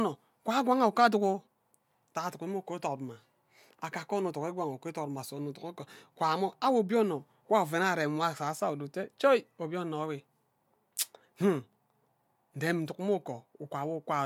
onno nwan ngwang ayo uko aduk ntak ghe aduki uko idot mma akaka onmo uduki ngwang a mme idot mma ase onno iduki awo abien o wan oven arem nwo asasa ayo obieno enwe ndim nduk mme uko ugwa nwo ugwa